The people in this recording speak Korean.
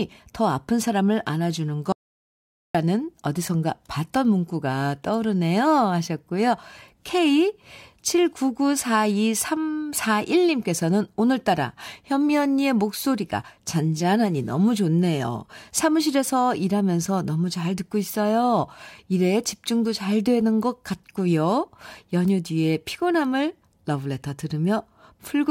더 아픈 사람을 안아주는 것, 이라는 어디선가 봤던 문구가 떠오르네요. 하셨고요. K 7 9 9 4 2 3 1님께서는 오늘따라 현미 언니의 목소리가 잔잔하니 너무 좋네요. 사무실에서 일하면서 너무 잘 듣고 있어요. 일에 집중도 잘 되는 것 같고요. 연휴 뒤에 피곤함을 러브레터 들으며 풀고